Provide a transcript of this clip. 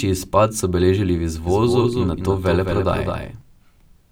izpad so beležili v izvozu in nato veleprodaji.